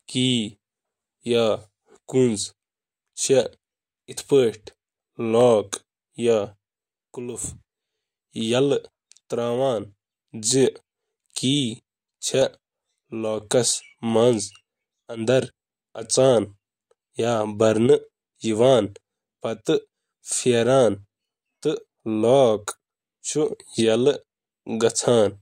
تالس اندر چُھ اکھ سلنڈر- سُہ حصہٕ یُس تمہٕ وقتہٕ حرکت چُھ کران ییلہٕ تُہۍ پنٕنۍ کی چِھو تھاوان تہٕ اتھ پھیرٲو۔ کلید ہیٚکہِ تَمہِ وِزِ پھیرِتھ ییٚلہِ امِچہِ تمام وادِیہِ تُہنٛدِس مخصوٗص تالہِ خٲطرٕ صحیح سرٛنٮ۪ر آسہِ۔